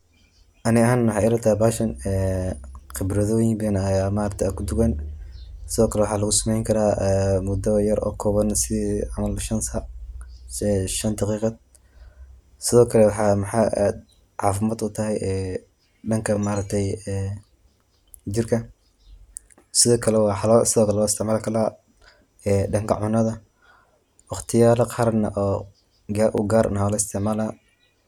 Ani ahan waxay ilatahay bahashan qibradoyin badan ayu kudugan, sidokale waxa lugusameyni mido kooban oo shan daqiqad camal, sidokale waxay cafimad utahay jirka, waxa kalo loisticmali kara danka cunada waqtiya gaar ah walaisticmala.